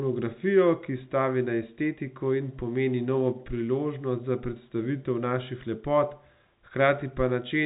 fotomonografijo, ki stavi na estetiko in pomeni novo priložnost za predstavitev naših lepot, hkrati pa načenja